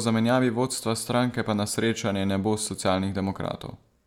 zamenjavi vodstva stranke pa na srečanje ne bo Socialnih demokratov.